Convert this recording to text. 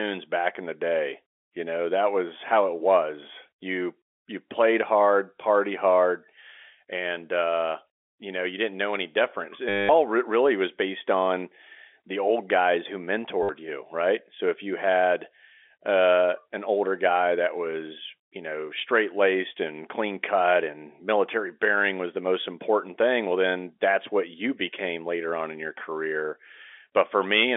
back in the day. You know, that was how it was. You you played hard, party hard, and uh, you know, you didn't know any difference. And all re- really was based on the old guys who mentored you, right? So if you had uh, an older guy that was, you know, straight laced and clean cut and military bearing was the most important thing, well, then that's what you became later on in your career. But for me